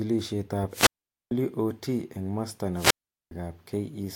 Chikilishet ab SWOT eng masta ab KEC